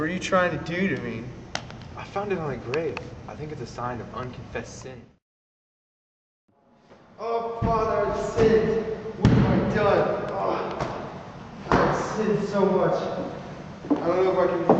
are you trying to do to me? I found it on a grave. I think it's a sign of unconfessed sin. Oh, Father, I've sinned. What have I done? Oh, I've sinned so much. I don't know if I can be